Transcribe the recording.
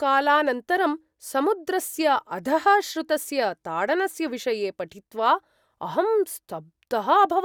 बहुकालानन्तरं समुद्रस्य अधः श्रुतस्य ताडनस्य विषये पठित्वा अहं स्तब्धः अभवम्।